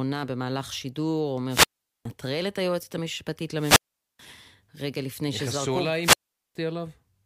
במהלך שידור, אומר לנטרל את היועצת המשפטית רגע לפני שזרקו... יחסו עליי עליו?